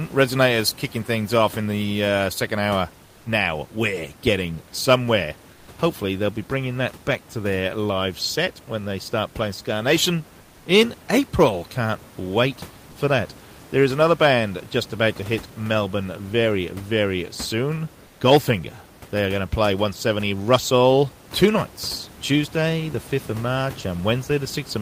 Resignators kicking things off in the uh, second hour. Now we're getting somewhere. Hopefully they'll be bringing that back to their live set when they start playing Ska Nation in April. Can't wait for that. There is another band just about to hit Melbourne very, very soon Goldfinger. They are going to play 170 Russell two nights Tuesday, the 5th of March, and Wednesday, the 6th of